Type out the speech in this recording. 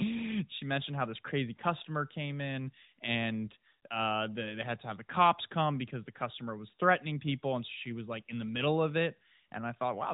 She mentioned how this crazy customer came in, and uh, the, they had to have the cops come because the customer was threatening people, and so she was like in the middle of it. And I thought, "Wow,